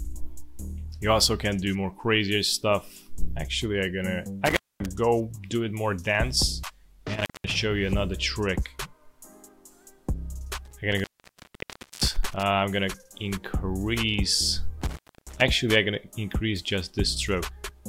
You also can do more crazier stuff. Actually, I'm gonna, I'm go do it more dense and show you another trick. I'm I'm gonna increase Actually, we're gonna increase just this stroke